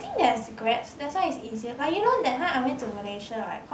think there is grabs that's why it's easier like you know that time I went to Malaysia [right]